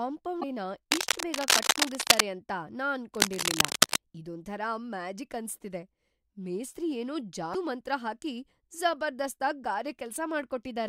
Compound ಗೋಡೆನ ಇಷ್ಟ್‌ ಬೇಗ ಕಟ್ಟ್ ಮುಗಿಸ್ತಾರೆ ಅಂತ ನಾನ್‌ ಅನ್ಕೊಂಡಿರ್ಲಿಲ್ಲ. ಇದೊಂಥರ ಮ್ಯಾಜಿಕ್‌ ಅನ್ಸ್ತಿದೆ! ಮೇಸ್ತ್ರಿ ಏನೋ ಜಾದೂಮಂತ್ರ ಹಾಕಿ ಜಬರ್ದಸ್ತಾಗ್ ಗಾರೆ ಕೆಲ್ಸ ಮಾಡ್ಕೊಟ್ಟಿದಾರೆ.